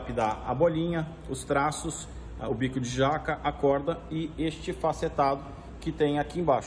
lapidar a bolinha, os traços, o bico de jaca, a corda e este facetado que tem aqui embaixo.